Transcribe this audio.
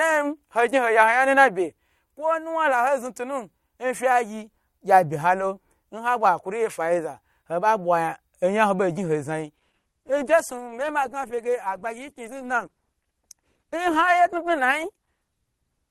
nayen hogyen ho ya yon na bye kwo nuwa la ho znu tu nu nfe gye gye be halo n ha bwa hakuri ngye fayi za ho ba bwo oya ho bo gyn ho za yin njesu miye ma ga fe ge agbagyi n kni zni dna n haye tnutnu nayi